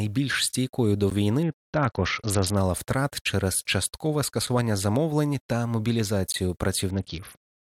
найбільш стійкою до війни, також зазнала втрат через часткове скасування замовлень та мобілізацію працівників.